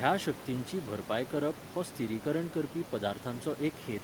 ह्या शक्तींची भरपाय करप हो स्थिरीकरण करपी पदार्थांचो एक हेत